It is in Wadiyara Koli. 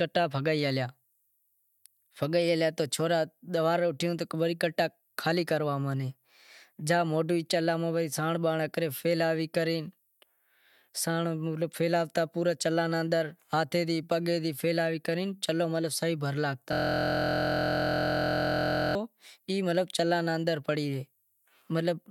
سانڑ پھیلاوے کرے کہ ای چھلاں اندر پڑی رے،